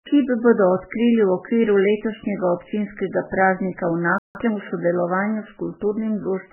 Kip bodo odkrili v okviru letošnjega občinskega praznika v Naklem v sodelovanju s Kulturnim društvom